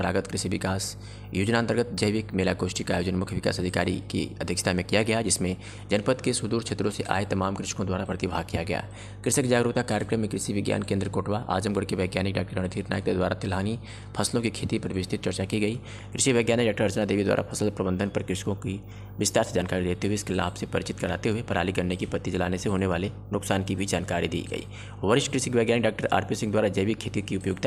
परंपरागत कृषि विकास योजना अंतर्गत जैविक मेला गोष्ठी का आयोजन मुख्य विकास अधिकारी की अध्यक्षता में किया गया जिसमें जनपद के सुदूर क्षेत्रों से आए तमाम कृषकों द्वारा प्रतिभाग किया गया कृषक जागरूकता कार्यक्रम में कृषि विज्ञान केंद्र कोटवा आजमगढ़ के वैज्ञानिक डॉक्टर रणधीर नायक के द्वारा तिलहानी फसलों की खेती पर विस्तृत चर्चा की गई कृषि वैज्ञानिक डॉक्टर अर्चना देवी द्वारा फसल प्रबंधन पर कृषकों की विस्तार से जानकारी देते हुए इसके लाभ से परिचित कराते हुए पराली गन्ने की पत्ती जलाने से होने वाले नुकसान की भी जानकारी दी गई वरिष्ठ कृषि वैज्ञानिक डॉक्टर आर सिंह द्वारा जैविक खेती की उपयोगिता